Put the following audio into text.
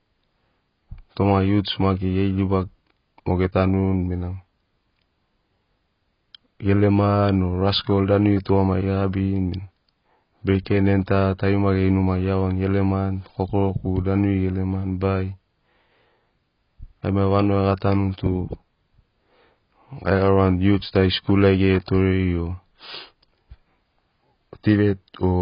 toma youths maki geri libai mogo getanuni gelemani o raskol danuri tugamagiri gegabini bena breik en enta tarima geri numa gari geiagoni gelemani kokoroku danu gelemani bai. Gai mai vanugai gatanuni tu gai aurani youths tari skul ai gere torero o tvet o